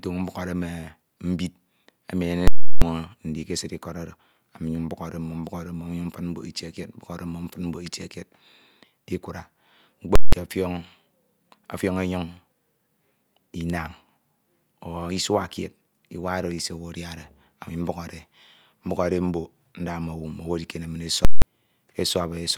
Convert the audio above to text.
ntoño mbuhọde mme mbid emi enyemde ndi ke esid ikọd oro mfid mbok itie kied mbukhọde mfud mbok itie kied mkpo nte ofiọn enyoñ inañ ọ isua kied iwa oro ọsọñ edi se ebukhọde mbukhode e mbok nda mmowu mmowu edikiere min esọn ese esoi e esoi